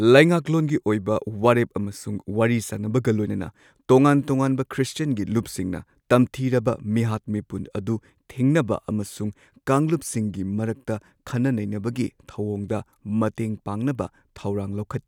ꯂꯩꯉꯥꯛꯂꯣꯟꯒꯤ ꯑꯣꯏꯕ ꯋꯥꯔꯦꯞ ꯑꯃꯁꯨꯡ ꯋꯥꯔꯤ ꯁꯥꯅꯕꯒ ꯂꯣꯏꯅꯅ ꯇꯣꯉꯥꯟ ꯇꯣꯉꯥꯟꯕ ꯈ꯭ꯔꯤꯁꯇꯤꯌꯟꯒꯤ ꯂꯨꯞꯁꯤꯡꯅ ꯇꯝꯊꯤꯔꯕ ꯃꯤꯍꯥꯠ ꯃꯤꯄꯨꯟ ꯑꯗꯨ ꯊꯤꯡꯅꯕ ꯑꯃꯁꯨꯡ ꯀꯥꯡꯂꯨꯞꯁꯤꯡꯒꯤ ꯃꯔꯛꯇ ꯈꯟꯅ ꯅꯩꯅꯕꯒꯤ ꯊꯧꯑꯣꯡꯗ ꯃꯇꯦꯡ ꯄꯥꯡꯅꯕ ꯊꯧꯔꯥꯡ ꯂꯧꯈꯠꯂꯤ꯫